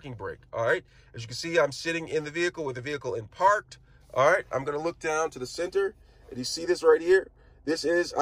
brake. All right, as you can see, I'm sitting in the vehicle with the vehicle in parked. All right, I'm going to look down to the center, and you see this right here? This is how